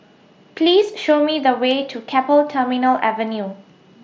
Please Show Me The Way to Keppel Terminal Avenue